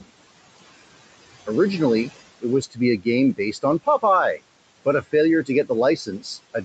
Originally, it was to be a game based on Popeye, but a failure to get the license adapted